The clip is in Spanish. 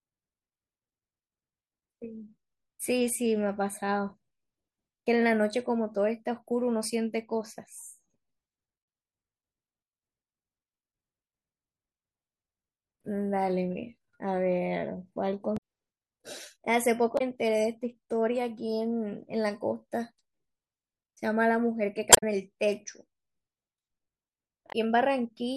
Sí, sí, sí, me ha pasado. Que en la noche, como todo está oscuro, uno siente cosas. Dale, mira. A ver, ¿cuál Hace poco enteré de esta historia aquí en, en la costa. Se llama La mujer que en el techo. en Barranquilla.